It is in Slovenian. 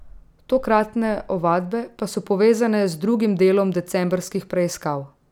Tokratne ovadbe pa so povezane z drugim delom decembrskih preiskav.